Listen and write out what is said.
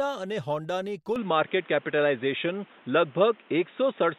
અને હોન્ડાની કુલ માર્કેટ કેપિટલાઇઝેશન લગભગ એકસો